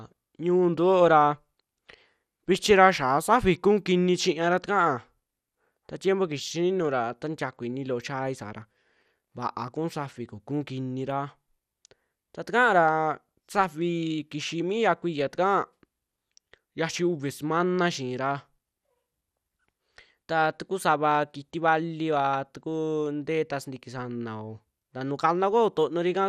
ñu'untu yo'o ra, vichira ra xiaa safi ku'u kini chiñara takaa taa tiempo kixii chininu ra ta nitiaku ini loo chaai saara vaa ku'u safi ko ku'u kiniira ta taka ra safi kixi mi ya kuiya, yachi uvi semana xiira taa taku sava kitii valiva, ta kuu ntee ta sintiki sanao ntaa nu kanao koo kutoniorika